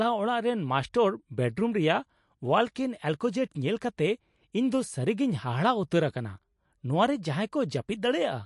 ᱚᱲᱟᱜ ᱨᱮᱱ master bedroom ᱨᱮᱭᱟᱜ ᱳᱣᱟᱠᱼᱤᱱ ᱮᱞᱠᱳᱡᱮᱴ ᱧᱮᱞ ᱠᱟᱛᱮ ᱤᱧ ᱫᱚ ᱥᱟᱹᱨᱤᱜᱤᱧ ᱦᱟᱦᱟᱲᱟᱜ ᱩᱛᱟᱹᱨ ᱟᱠᱟᱱᱟ, ᱱᱚᱶᱟ ᱨᱮ ᱡᱟᱦᱟᱭ ᱠᱚ ᱡᱟᱹᱯᱤᱫ ᱫᱟᱲᱮᱭᱟᱜᱼᱟ ᱾